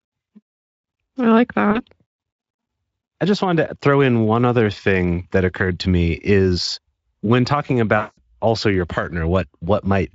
I like that. I just wanted to throw in one other thing that occurred to me is when talking about also your partner, what what might